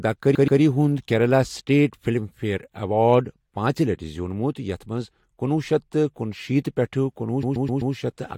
اداکٲری ہُند Kerala state film fair award پانٛژ لٹہِ زیوٗنمُت، یَتھ منٛز کنوُہ شیٚتھ کنشیٖتھ پٮ۪ٹھٕ کنوُہ شٮ۪تھ